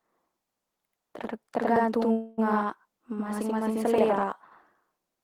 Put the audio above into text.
Ter- tergantung masing masing selera.